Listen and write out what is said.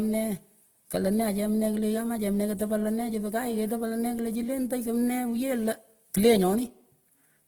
kechemneeh kelah née achemnee klah komah chimney ketapah lenee klah chih lenday kimnee wiyah lah klenyonih